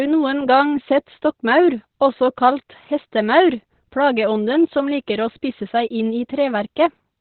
du noen gang sett stokkmaur, også kalt hestemaur, plageånden som liker å spise seg inn i treverket?